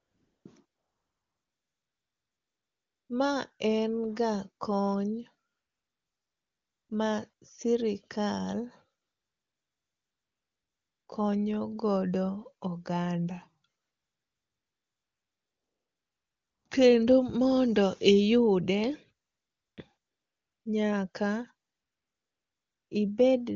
Ma en ga kony ma sirikal konyo godo oganda. Kendo mondo iyude nyaka ibed